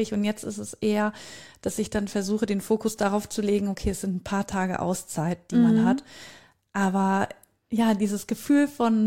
Und jetzt ist es eher, dass ich dann versuche, den Fokus darauf zu legen, okay, es sind ein paar Tage Auszeit, die mhm. man hat. Aber ja, dieses Gefühl von,